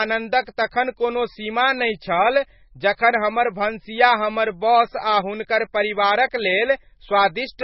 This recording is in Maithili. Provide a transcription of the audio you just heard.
आनन्दक तखन कोनो सीमा नहि छल जखन हमर भनसिया हमर बॉस आ हुनकर परिवारक लेल स्वादिष्ट